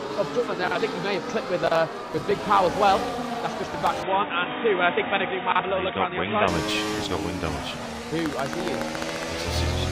of Drummond there. I think he may have clipped with uh, with Big Pow as well. That's pushed him back one and two. And I think Benedict might have a little He's look around the wing damage. He's got wing damage. Who? I see you.